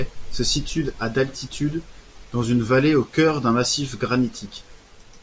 se situe à d'altitude, dans une vallée au cœur d'un massif granitique.